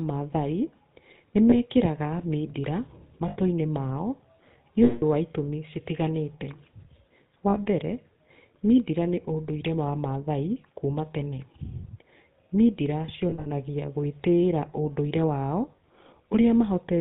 Amaathai nĩmekĩraga mindira matũinĩ mao nĩũndũ wa itũmi citiganĩte, wambere mindira nĩ ũndũire wa Maathai kuuma tene, mindira cionanagia gwĩtĩĩra ũndũire wao ũrĩa mahotete